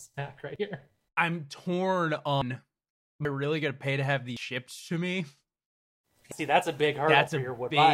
snack right here. I'm torn on am really gonna pay to have these shipped to me? see that's a big hurdle that's a